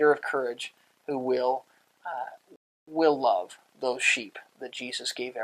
of courage, who will, uh, will love those sheep that Jesus gave